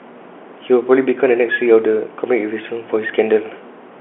he will probably become the next C E O of the company if IT wasn't for his scandal